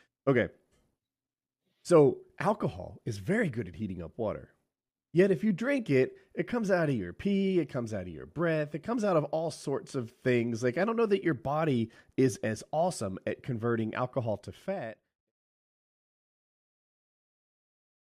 Okay. So alcohol is very good at heating up water. Yet if you drink it, it comes out of your pee, it comes out of your breath, it comes out of all sorts of things. Like I don't know that your body is as awesome at converting alcohol to fat as it is say sugar to fat, which I'm